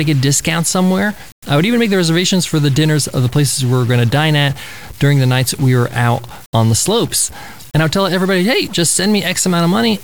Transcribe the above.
to get discounts somewhere. I would even make the reservations for the dinners of the places we were going to dine at during the nights we were out on the slopes. And I would tell everybody, hey, just send me X amount of money